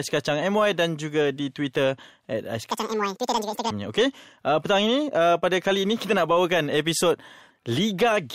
@aiskacangmy dan juga di Twitter @aiskacangmy Twitter dan juga Instagramnya okey uh, petang ini uh, pada kali ini kita nak bawakan episod Liga